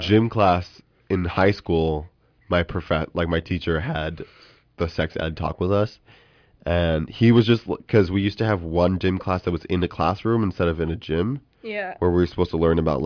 gym class in high school, my prof like my teacher had the sex ed talk with us, and he was just because we used to have one gym class that was in a classroom instead of in a gym, yeah, where we were supposed to learn about